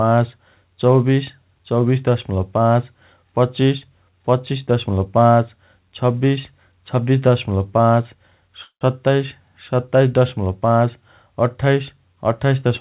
पाँच, चौबिस, चौबिस दशमलब पाँच, पच्चिस, पच्चिस दशमलब पाँच, छब्बिस, छब्बिस दशमलब पाँच, सत्ताइस, सत्ताइस दशमलब पाँच, अट्ठाइस, अट्ठाइस